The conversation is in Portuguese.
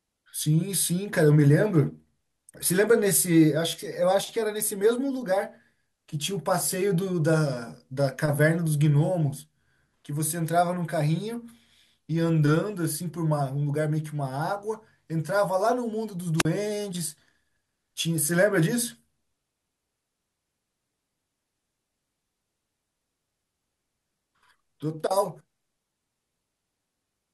sim, sim, cara. Eu me lembro. Se lembra nesse. Acho que, eu acho que era nesse mesmo lugar que tinha o passeio do, da, da Caverna dos Gnomos, que você entrava num carrinho. e andando assim por uma- um lugar meio que uma água, entrava lá no mundo dos duendes. Tinha, você lembra disso? Total,